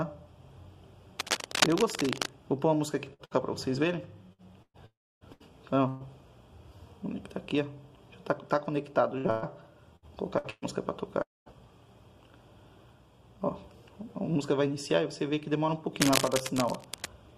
Eu gostei. Vou pôr uma música aqui pra tocar pra vocês verem. Então, vou que tá aqui, ó? Já tá, tá conectado já. Vou colocar aqui a música pra tocar. Ó, a música vai iniciar e você vê que demora um pouquinho lá pra dar sinal,